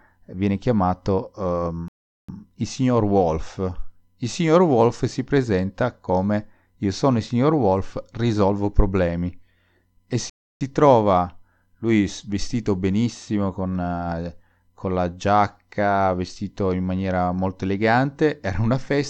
viene chiamato um, il signor Wolf. Il signor Wolf si presenta come io sono il signor Wolf, risolvo problemi. E si trova lui vestito benissimo con, eh, con la giacca, vestito in maniera molto elegante, era una festa